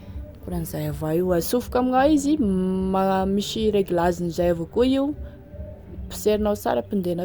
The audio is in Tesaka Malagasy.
ankonan'izay avao izy da asofoky amignao, magna- misy réglage an'izay avao koa io, poserinao sara, pindenao